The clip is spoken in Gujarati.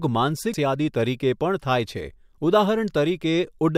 માનસિક તપાસયાદી તરીકે પણ થાય છે, ઉદાહરણ તરીકે